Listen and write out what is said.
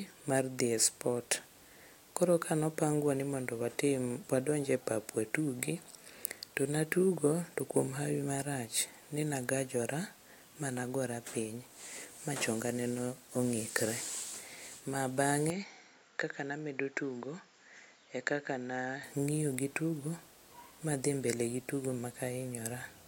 mar dhie sport. Koro nopangwa ni mondo watim ni mondo wadonj e par atugo natugo to kuom hawi marach ni nagajora mi nagora piny, ma chonga neno ng'ikore, ma bang'e kaka namedo tugo e kaka nang'iyo gi tugo madhi mbele gi tugo mak ahinyora.